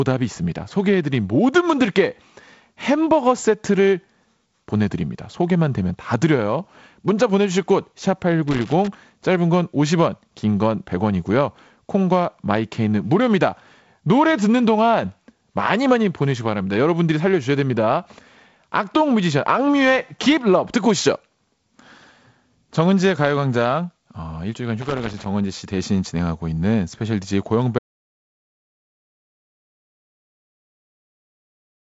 보답이 있습니다. 소개해드린 모든 분들께 햄버거 세트를 보내드립니다. 소개만 되면 다 드려요. 문자 보내주실 곳, 샵8910, 짧은 건 50원, 긴 건 100원이고요. 콩과 마이케이는 무료입니다. 노래 듣는 동안 많이 많이 보내주시기 바랍니다. 여러분들이 살려주셔야 됩니다. 악동 뮤지션, 악뮤의 Keep Love 듣고 오시죠. 정은지의 가요광장, 어, 일주일간 휴가를 가신 정은지 씨 대신 진행하고 있는 스페셜 DJ 고영배와 영배로